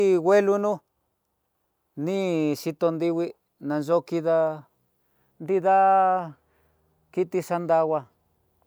dii nguenolo ni xhito nrigui nayo'o kida, nrida kiti xandagua,